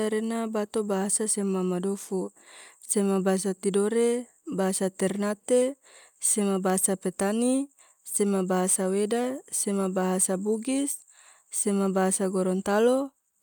rena bato bahasa sema madofu, sema bahasa tidore, bahasa ternate, sema bahasa petani, sema bahasa weda, sema bahasa bugis, sema bahasa gorontalo,